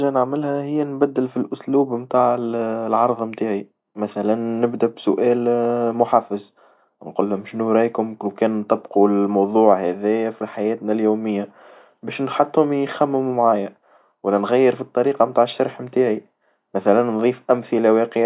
نعملها هي نبدل في الأسلوب نتاع العرظ نتاعي، مثلًا نبدأ بسؤال محفز، نقول لهم شنو رأيكم كو كان نطبقو الموظوع هذا في حياتنا اليومية؟ باش نحطهم يخممو معايا، والا نغير في الطريقة نتاع الشرح متاعي، مثلًا نضيف أمثلة واقعية